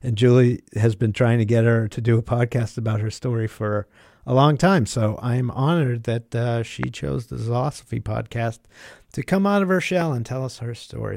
and Julie has been trying to get her to do a podcast about her story for a long time. So I am honored that uh, she chose the Zoosophy podcast to come out of her shell and tell us her story.